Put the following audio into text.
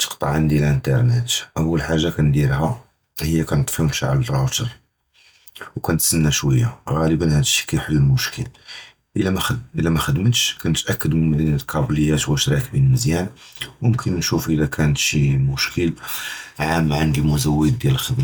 תִקַּע עַנִי לִאִינְתֶרְנַאט, אֻוַּל חַאגָה קִאנְדִירְהָא הִיּ נַטְפִי וְנִשְעַל רוֹגֶ'ר, קִנְסְתַנַא שְוִיַּה אִילַא מַחְדֶמְתִּיש, קִנְתַ'אכֵּד מַלְקַאבְלִיַאט שְו רַאקְבִין מְזְיָאן, מֻמְקִין נִשּוּف אִילַא קַאן שִי מֻשְכִיל עָאם עַנְד לִמְזוּד דִיַּל אִל-חִ'דְמָה,